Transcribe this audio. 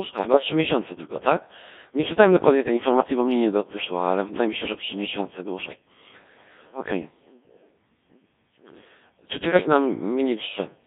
chyba 3 miesiące tylko, tak? Nie czytałem dokładnie tej informacji, bo mnie nie dotyczyła, ale wydaje mi się, że 3 miesiące dłużej. Ok. Czy czekać na Mini 3?